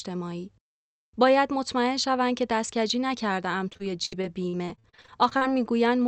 اجتماعی باید مطمئن شوند که دستکجی نکرده ام توی جیب بیمه آخر میگویند